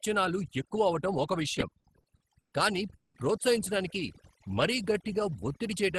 అంచనాలు ఎక్కువ అవటం ఒక విషయం, కానీ ప్రోత్సహించటానికి, మరీ గట్టిగా ఒత్తిడి